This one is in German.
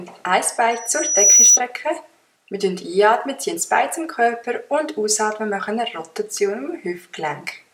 ein Bein zur Decke. Strecken. Wir einatmen, ziehen das Bein zum Körper und ausatmen, machen eine Rotation im Hüftgelenk.